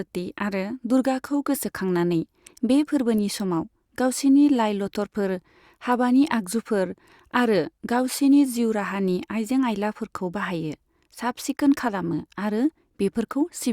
आरो दुर्गाखौ गोसोखांनानै, बे फोर्बोनि समाव गावसिनि लाइ लथरफोर, हाबानि आगजुफोर आरो गावसिनि जिउ राहानि आइजें आइलाफोरखौ बाहायो, साफ सिखोन खालामो आरो बेफोरखौ